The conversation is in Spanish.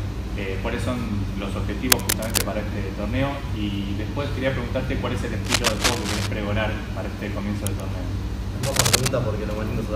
eh, cuáles son los objetivos justamente para este torneo y después quería preguntarte cuál es el estilo de juego que querés pregonar para este comienzo del torneo. Hermosa pregunta porque lo más lindo es